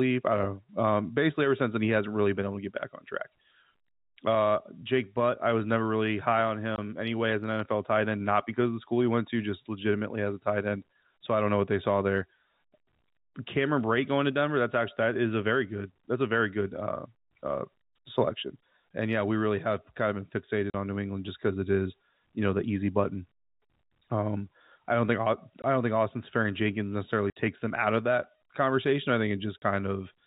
believe. I don't know. Um, basically, ever since then, he hasn't really been able to get back on track. Uh, Jake Butt, I was never really high on him anyway as an NFL tight end, not because of the school he went to, just legitimately as a tight end. So I don't know what they saw there. Cameron Brate going to Denver, that's actually that is a very good that's a very good uh, uh, selection. And yeah, we really have kind of been fixated on New England just because it is, you know, the easy button. Um, I don't think I don't think Austin Seferian-Jenkins necessarily takes them out of that conversation. I think it just kind of